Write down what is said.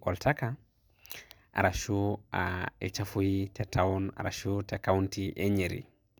oltaka, arashu ilchafui te taon arashu te kaunti e Nyeri.